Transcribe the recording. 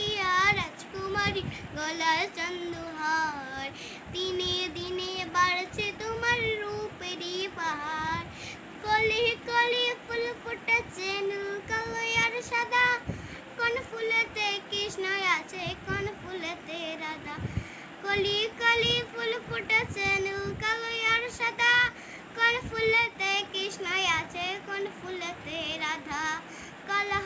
পাড়িয়া রাজকুমারীর গলায় চন্দোহার দিনে দিনে বাড়ছে তোমার রূপেরই পাহাড় কলে কলে ফুল ফুটেছে কলি কলি ফুল ফুটেছে নীল কালো আর সাদা কোন ফুলেতে কৃষ্ণ আছে কোন ফুলেতে রাধা কলহ